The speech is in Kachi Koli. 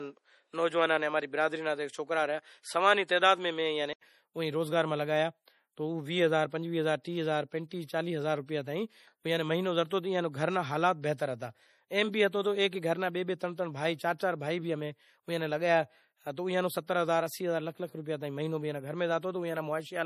رہیو سواں نی تعداد میں میں ایناں روزگار تھیں لگایا۔ ہیکے ہیکے گھر میں چار چار مانڑاں ناں روزگار تھیں لگایا تو ایئاں نو ستر ہزار اسی ہزار لاکھ روپیا مہینڑے اندر زڑتا تو اینا معاشی